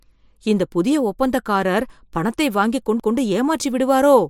இந்த புதிய ஒப்பந்தக்காரர் பணத்தை வாங்கிக் கொண்டு ஏமாற்றிவிடுவாரோ..